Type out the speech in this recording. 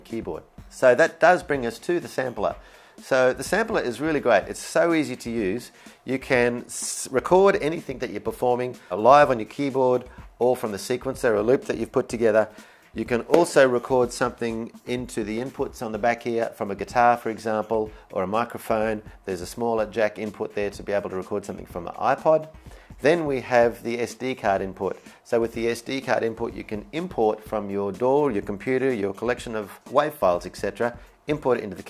keyboard. So that does bring us to the sampler. So the sampler is really great. It's so easy to use. You can record anything that you're performing live on your keyboard or from the sequencer or loop that you've put together. You can also record something into the inputs on the back here from a guitar, for example, or a microphone. There's a smaller jack input there to be able to record something from an iPod. Then we have the SD card input. So with the SD card input, you can import from your DAW, your computer, your collection of WAV files, etc., import it into the